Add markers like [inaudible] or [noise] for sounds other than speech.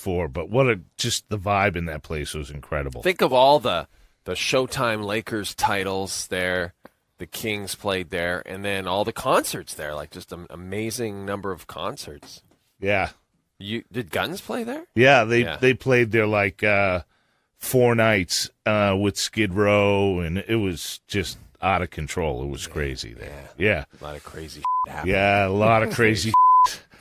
before, but what a just the vibe in that place was incredible. Think of all the the Showtime Lakers titles there. The Kings played there, and then all the concerts there, like just an amazing number of concerts. Yeah, you did Guns play there? Yeah, they yeah. they played there like uh, four nights uh, with Skid Row, and it was just out of control. It was crazy there. Yeah. yeah, a lot of crazy. [laughs] Yeah, a lot of crazy [laughs] [laughs]